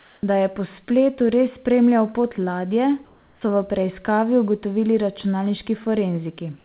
Da je po spletu res spremljal pot ladje, so v preiskavi ugotovili računalniški forenziki.